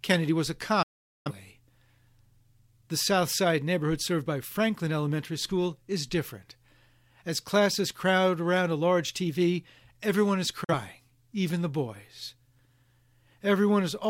Kennedy was a commie anyway. The South Side neighborhood served by Franklin Elementary School is different. As classes crowd around a large TV, everyone is crying, even the boys. Everyone is